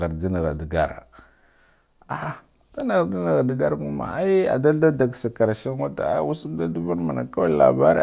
nukharde nakha dagga ah nda nakharde nakha daggar kuma ai adkulda dakse kurshen wata ah usag da ndavion karai labari